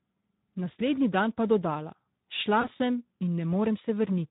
Naslednji dan pa dodala: "Šla sem in ne morem se vrniti.